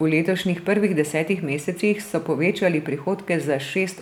V letošnjih prvih desetih mesecih so povečali prihodke za šest